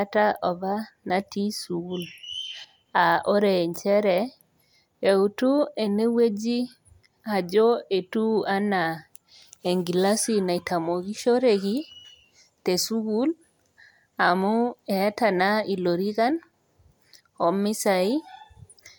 enkata opa natii sukuul aore nchere eutu enewueji ajo etu anaa engilasi naitamokishoreki tesukuul amu eeta naa ilorikan omisai